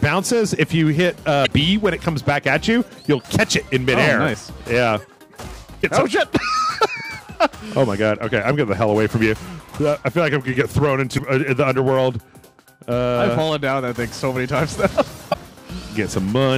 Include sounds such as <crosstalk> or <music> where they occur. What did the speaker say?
bounces, if you hit uh, B when it comes back at you, you'll catch it in midair. Oh, nice. Yeah. Get oh, some shit. <laughs> oh my god. Okay, I'm getting the hell away from you. Uh, I feel like I'm gonna get thrown into uh, the underworld. Uh, I've fallen down that thing so many times now. <laughs> get some money.